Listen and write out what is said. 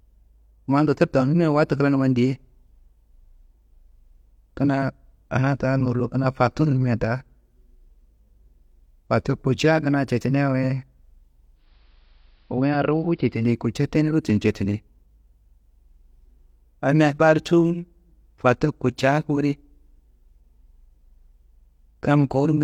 ma ndottoriyi dawucu wayi, watu klanumman diye. Kina a ta loro kina fottur rimia ta, fottur kutca kina cekina wayi, wuyia ruwuku cetili, kutca tennuro cettili. Ayi mia fayar cuwu fottur kutca ku kuli. Kam kowurungu